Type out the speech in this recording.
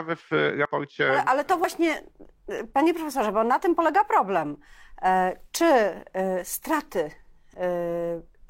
w raporcie. Ale, ale to właśnie, e, panie profesorze, bo na tym polega problem. E, czy straty